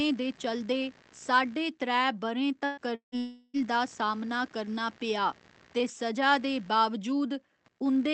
दे चलदे साड्डे त्रै ब'रें तक्कर दा सामना करना पेआ ते स'जा दे बावजूद उं'दे